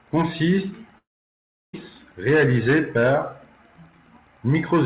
consiste remixes réalisés par µ-Ziq.